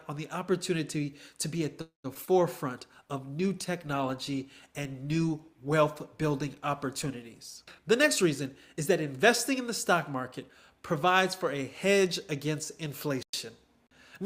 on the opportunity to be at the forefront of new technology and new wealth building opportunities. The next reason is that investing in the stock market provides for a hedge against inflation.